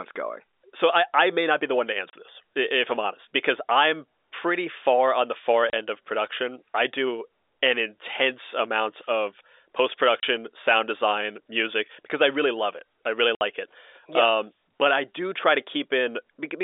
going? so I, I may not be the one to answer this, if I'm honest, because I'm pretty far on the far end of production. I do an intense amount of post production, sound design, music, because I really love it. I really like it. Yeah. Um, but I do try to keep in because